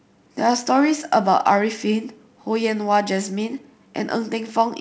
there are stories about Arifin Ho Yen Wah Jesmine and Ng Teng Fong